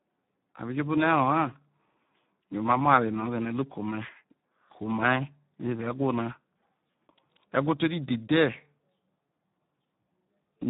a be jo obone ha yo omamo oware nu oghene oru ke omai, ke omai evao ewho na, ewho te rro dhe dhe,